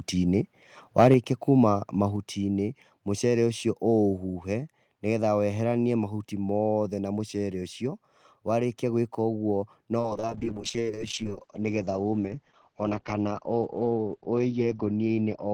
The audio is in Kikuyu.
mahuti-inĩ. Warĩkia kuuma mahuti-inĩ, mũcere ũcio ũũhuhe, nĩ getha weheranie mahuti mothe na mũcere ũcio, warĩkia gwĩka ũguo no ũthambie mũcere ũcio nĩ getha ũme ona kana ũwĩige ngũnia-inĩ